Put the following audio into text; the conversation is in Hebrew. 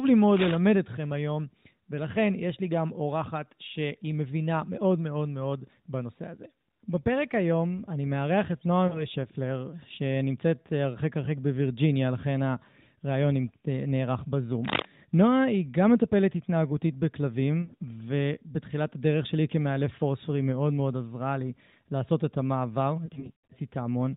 לי מאוד ללמד אתכם היום, ולכן יש לי גם אורחת שהיא מבינה מאוד מאוד מאוד בנושא הזה. בפרק היום אני מארח את נועה שפלר, שנמצאת אה, הרחק הרחק בווירג'יניה, לכן הריאיון אה, נערך בזום. נועה היא גם מטפלת התנהגותית בכלבים, ובתחילת הדרך שלי כמאלף פורספר מאוד מאוד עזרה לי לעשות את המעבר, הייתי מתייעץ איתה המון.